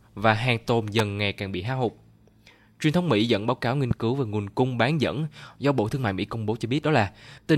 và hàng tồn dần ngày càng bị hao hụt. Truyền thông Mỹ dẫn báo cáo nghiên cứu về nguồn cung bán dẫn do Bộ Thương mại Mỹ công bố cho biết đó là tình